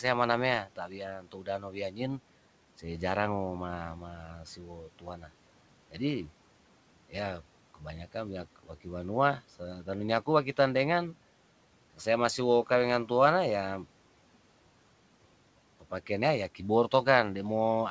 semanamea tawianto danau wiyangen se jarango ma ma siwo tuana jadi ya keabanyakan waki wanua senetuyaku wakitandegan semasiwo kawengan tuana yaa papakenya yaa kibor tokan demo